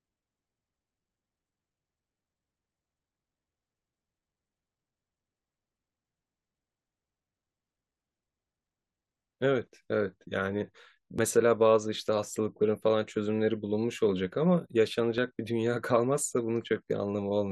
Evet, evet. Yani mesela bazı işte hastalıkların falan çözümleri bulunmuş olacak ama yaşanacak bir dünya kalmazsa bunun çok bir anlamı